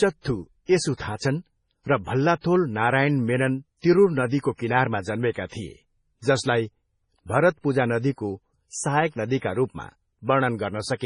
थुन्चथ्थू एसुथाचन र भल्लाथोल नारायण मेनन तिरुर नदीको किनारमा जन्मेका थिए, जसलाई भरतपुजा नदीको सहायक नदीका रूपमा वर्णन गर्न